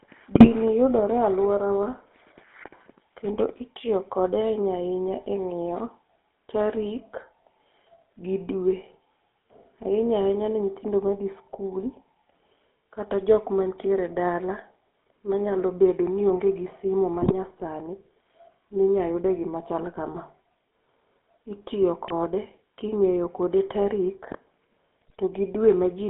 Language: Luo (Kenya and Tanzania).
Gini yudore e aluorawa kendo itiyo kode ainya ainya eng'iyo tarik gi dwe. Ainya ainya ne nyithindo madhi skul kata jok mantiere dala manyalo bedo ni onge gi simu manyasani minya yude gima chal kama. Itiyo kode king'eyo kode tarik to gi dwe maji